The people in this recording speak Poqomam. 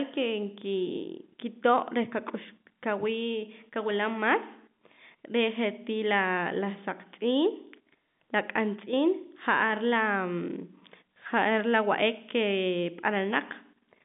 kee nkii kito' reh qak'ux keh kawukam maas re' je'tii laa la saq tz'iin la q'an tz'iin ja'ar laa ja'ar la wa'ek kee p'aranaq